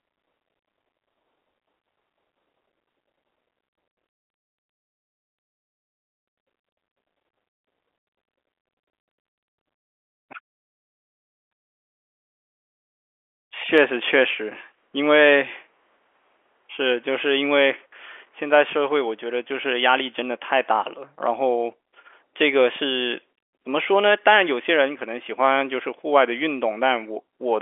确实确实，因为是就是因为现在社会，我觉得就是压力真的太大了，然后这个是怎么说呢？当然，有些人可能喜欢就是户外的运动，但我我